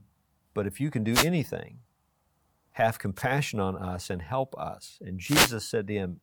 But if you can do anything, have compassion on us and help us. And Jesus said to him,